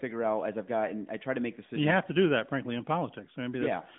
figure out as I've gotten, I try to make decisions. You have to do that, frankly, in politics. Maybe that's, yeah.